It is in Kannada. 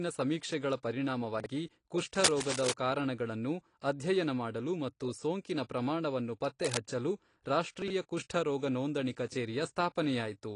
ಸಮೀಕ್ಷೆಗಳ ಪರಿಣಾಮವಾಗಿ, ಕುಷ್ಠರೋಗದ ಕಾರಣಗಳನ್ನು ಅಧ್ಯಯನ ಮಾಡಲು ಮತ್ತು ಸೋಂಕಿನ ಪ್ರಮಾಣವನ್ನು ಪತ್ತೆಹಚ್ಚಲು ರಾಷ್ಟ್ರೀಯ ಕುಷ್ಠರೋಗ ನೋಂದಣಿ ಕಚೇರಿಯ ಸ್ಥಾಪನೆಯಾಯಿತು.